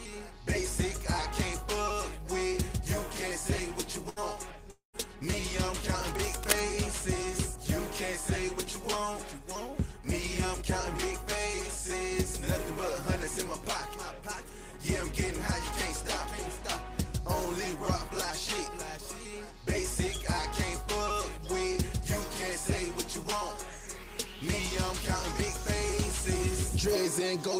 Diamonds and